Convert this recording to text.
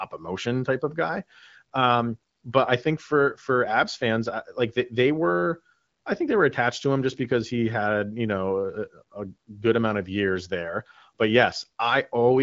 emotion type of guy. Um, but I think for for Abs fans, like they, they were, I think they were attached to him just because he had you know a, a good amount of years there. But yes, I